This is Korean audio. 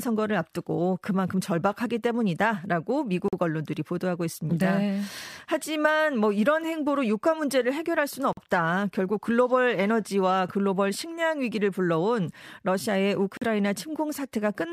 선거를 앞두고 그만큼 절박하기 때문이다라고 미국 언론들이 보도하고 있습니다. 네. 하지만 뭐 이런 행보로 유가 문제를 해결할 수는 없다. 결국 글로벌 에너지와 글로벌 식량 위기를 불러온 러시아의 우크라이나 침공 사태가